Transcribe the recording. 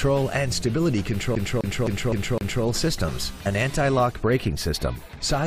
control and stability control systems, an anti-lock braking system, side